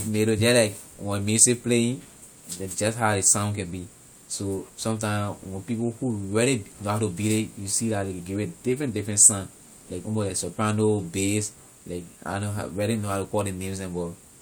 like when music playing just how a sound can be so sometime when people cope really know how to beat it you see la ley give it different different sign like soprano base like I na know really know hoe to call ly names neh